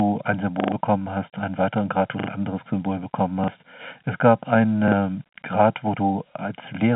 du ein Symbol bekommen hast, einen weiteren Grad, wo du ein anderes Symbol bekommen hast. Es gab einen äh, Grad, wo du als